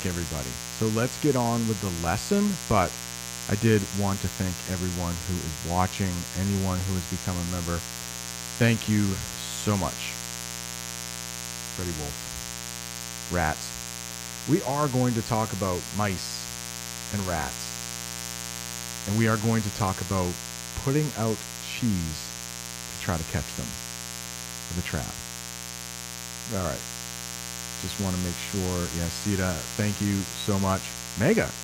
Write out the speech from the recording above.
everybody. So let's get on with the lesson. But I did want to thank everyone who is watching, anyone who has become a member. Thank you so much. Freddie Wolf, rats. We are going to talk about mice and rats. And we are going to talk about putting out cheese to try to catch them with a trap. All right just want to make sure. Yeah, Sita, thank you so much. Mega,